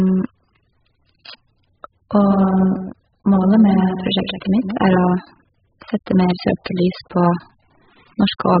Og målet med prosjektet mitt er å sette mer søkelys på norske